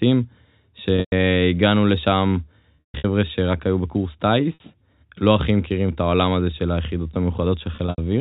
עושים. שהגענו לשם חבר'ה שרק היו בקורס טיס, לא הכי מכירים את העולם הזה של היחידות המיוחדות של חיל האוויר,